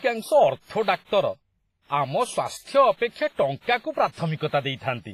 Ortho doctor ଆମ ସ୍ୱାସ୍ଥ୍ୟ ଅପେକ୍ଷା ଟଙ୍କାକୁ ପ୍ରାଥମିକତା ଦେଇଥାନ୍ତି।